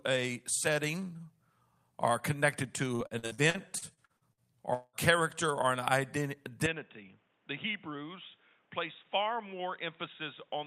a setting or connected to an event or character or an identity. The Hebrews place far more emphasis on the